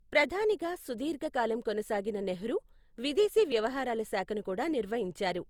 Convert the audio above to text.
ప్రధానిగా సుదీర్ఘకాలం కొనసాగిన నెహ్రూ విదేశీ వ్యవహారాల శాఖను కూడా నిర్వహించారు.